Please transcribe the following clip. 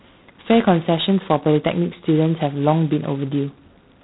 fare concessions for polytechnic students have long been overdue